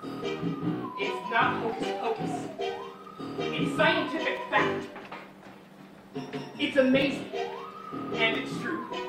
hope. It's scientific fact. It's amazing, and it's true.